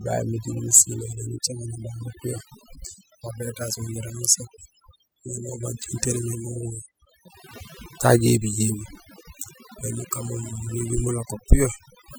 babé muting musileey néni ucaméén ébang mo piyo, aw bétaas mo jaraam muséét, nuŋamo ubang tiin taan umimé mahoyé, ta jébi jébi. Néni ukan mo mé mo béju mutako piyo